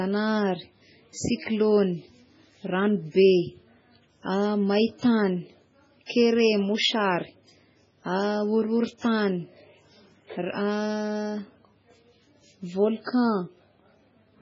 voazagnahary; siklôgny, ragnobe, maitagny, kere mosary, horohon-tagny, volcan.